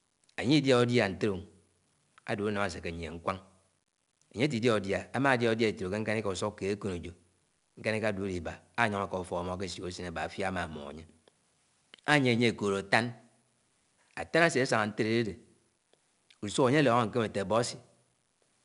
Añye idiaúdia ntéle adé únám aséké nkwang, añye tidiaudia, ámá adiaúdiá iturú ké nkániká úsuwéed ákónóejó, ñkánkã dúoibá añýong áhá ufọu ámó ákè siok ásiné baak áfia ama añũm añye. Añyic añye ékótó Átán. Átán ásésánga ntelédé, úsún anye álóngo ñkẽm áté ábóọasii